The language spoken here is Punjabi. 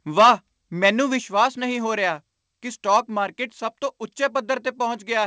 ਵਾਹ, ਮੈਨੂੰ ਵਿਸ਼ਵਾਸ ਨਹੀਂ ਹੋ ਰਿਹਾ ਕਿ ਸਟਾਕ ਮਾਰਕੀਟ ਸਭ ਤੋਂ ਉੱਚੇ ਪੱਧਰ 'ਤੇ ਪਹੁੰਚ ਗਿਆ